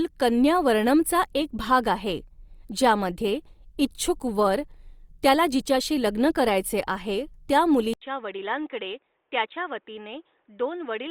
कन्या वरणमचा एक भाग आहे, ज्यामध्ये इच्छुक वर, त्याला जिच्याशी लग्न करायचे आहे त्या मुलीच्या वडिलांकडे, त्याच्या वतीने दोन